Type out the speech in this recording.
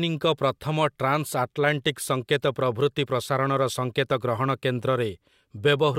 ପ୍ରଥମ ଟ୍ରାନ୍‌ସଆଟ୍‌ଲାଣ୍ଟିକ୍ ସଙ୍କେତ ପ୍ରଭୃତି ପ୍ରସାରଣର ସଙ୍କେତ ଗ୍ରହଣ କେନ୍ଦ୍ରରେ ବ୍ୟବହୃତ